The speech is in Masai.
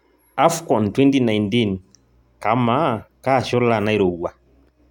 AFCON2019; Kamaa kaa shula nairowua